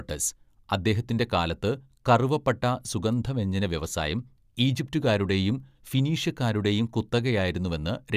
അദ്ദേഹത്തിന്റെ കാലത്ത് കറുവപ്പട്ട സുഗന്ധവ്യഞ്ജന വ്യവസായം ഈജിപ്തുകാരുടെയും ഫിനീഷ്യക്കാരുടെയും കുത്തകയായിരുന്നുവെന്ന്